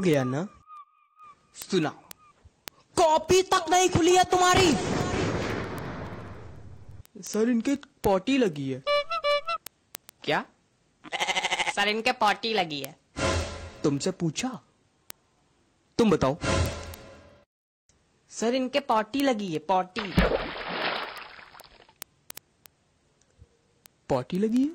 गया ना सुना कॉपी तक नहीं खुली है तुम्हारी सर इनके पॉटी लगी है क्या सर इनके पॉटी लगी है तुमसे पूछा तुम बताओ सर इनके पॉटी लगी है पॉटी पॉटी लगी